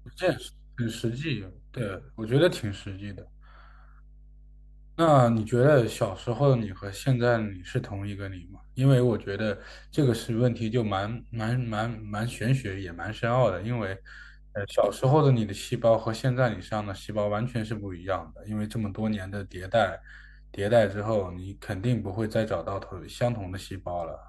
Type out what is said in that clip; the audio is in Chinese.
这也是很实际对，我觉得挺实际的。那你觉得小时候的你和现在的你是同一个你吗？因为我觉得这个是问题，就蛮蛮蛮蛮玄学，也蛮深奥的。因为，呃，小时候的你的细胞和现在你身上的细胞完全是不一样的。因为这么多年的迭代，迭代之后，你肯定不会再找到同相同的细胞了，